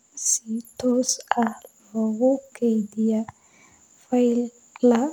si toos ah loogu kaydiyaa fayl la